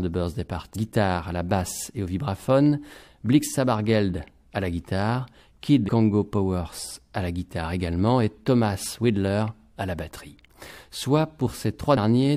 de des Parties, guitare, à la basse et au vibraphone, Blix Sabargeld à la guitare, Kid Congo Powers à la guitare également et Thomas Widler à la batterie. Soit pour ces trois derniers,